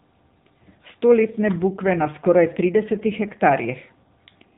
Stoletne bukve na skoraj trideset hektarih.